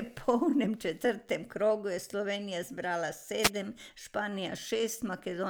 nepolnem četrtem krogu je Slovenija zbrala sedem, Španija šest, Makedonija